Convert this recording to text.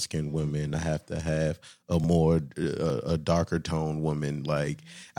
skinned woman. have to have a more uh, a darker tone woman. Like I